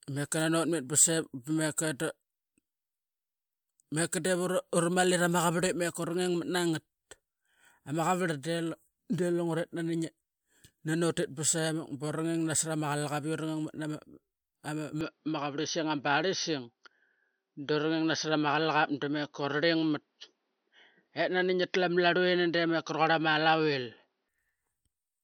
Meka nanut mit ba sevak, ba meka da meka diip uramali rama qavarl da meka uranging mat na ngat. Ama qavarl de lungura nani ngia utiti bura ngingmat nasat ama qalaqap i urangingmat nama qaverlisang ama barising dura nging nasarama qalqap da meka urarlingmat. Et nani ngitlu ama larluini demaka raquarl ama alavil.